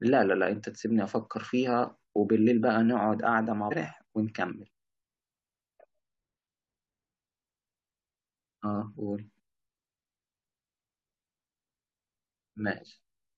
لا لا لا انت تسيبني أفكر فيها وبالليل بقى نقعد قاعدة مع امبارح ونكمل اه قول ماشي